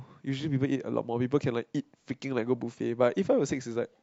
usually people eat a lot while people can like eat picking like go buffet but eat five or six is that